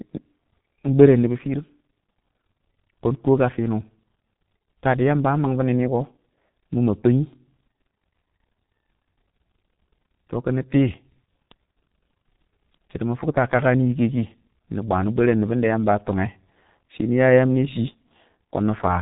ɪng bwɛren nibɪ firim, kʊn koka fini wʊ kə dɪ yamba a mangbu nonɪ kɔ ɪng mʊ ma kwɛ tɔ kiɪnɪ tɪ ,shɪdo mɪ fuktʊ ə kaka nɪ yike kɪ nɪ bwan bwɛrɛn nibin da yamba a tungɛ shini ya yaam yɛ shɪ kʊn nɪ fa,